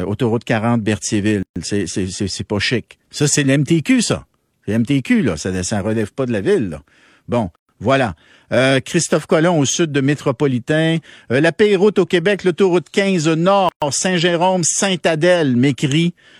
autoroute 40 Berthierville, c'est pas chic. Ça, c'est l'MTQ, ça. l'MTQ, là. Ça ne relève pas de la ville, là. Bon, voilà. Euh, Christophe Colomb au sud de Métropolitain. Euh, la Péroute au Québec, l'autoroute 15 au Nord, Saint-Jérôme, saint adèle m'écrit